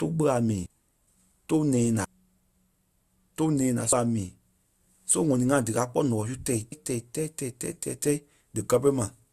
tou ɓé a mii. Tou nɛ̃ɛ ǹá. Tou nɛ̃ɛ ǹá a mii. So ŋ̀ɔni ŋai díkaa kpɔ́ ǹɔɔ su tɛi tɛi tɛi tɛi tɛi tɛi tɛi dí kɛ́ pere ma.